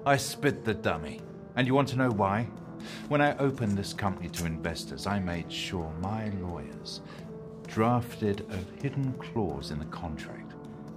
I spit the dummy. And you want to know why? When I opened this company to investors, I made sure my lawyers drafted a hidden clause in the contract